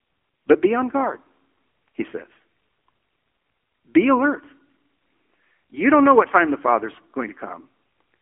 But be on guard, he says. Be alert. You don't know what time the Father's going to come.